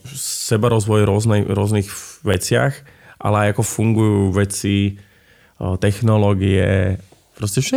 seba rozvoj různých rôznych veciach, ale aj ako fungujú veci, uh, technológie, Prostě